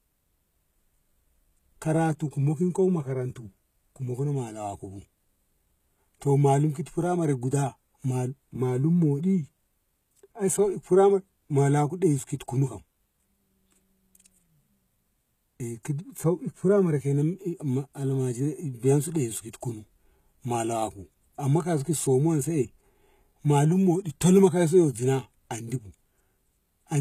karatu ku mokin ko makaran tu ku malko mala ko bu to malu kit primary guda malum moɗi ai ki sauki firamare mala i ki kunu eh sau i ki firamare kenan almajire biyen su eh kiti kunu malawaku amma kauso so mu wanse malum maɗi tal yo makaranta yo zina andi bu